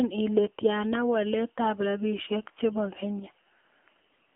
ile tiana waletap rabisiek chebo Kenya